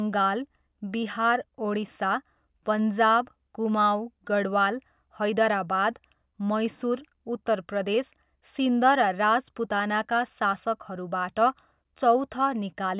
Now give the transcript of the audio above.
बङ्गाल, बिहार, ओडिसा, पन्जाब, कुमाऊँ, गढवाल, हैदराबाद, मैसुर, उत्तर प्रदेश, सिन्ध र राजपुतानाका शासकहरूबाट चौथ निकाले।